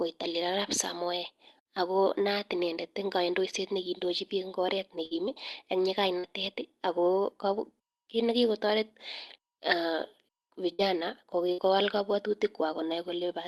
koitalel arap ako naat inendet eng kaidoshe nee kiidochi bik eng oret ne kim ak nyikainatet ako kit ne kikotaret vijana ko kikowal kabwatutik kwak koneii kolee